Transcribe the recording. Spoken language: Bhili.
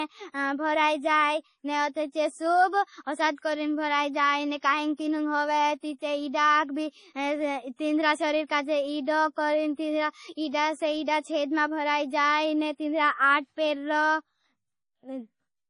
जाए। ने तिंद्रा आठ पेड़ रो।